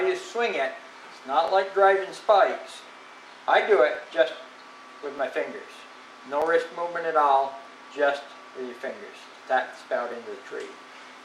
you swing it, it's not like driving spikes. I do it just with my fingers. No wrist movement at all, just with your fingers. That spout into the tree.